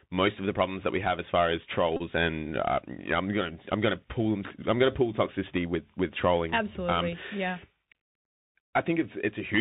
most of the problems that we have as far as trolls and uh, you know, I'm gonna I'm gonna pull them t- I'm gonna pull toxicity with with trolling. Um, Absolutely. yeah. I think it's it's a huge